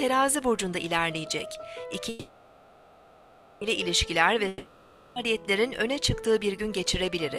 terazi burcunda ilerleyecek. İkili ilişkiler ve faaliyetlerin öne çıktığı bir gün geçirebiliriz.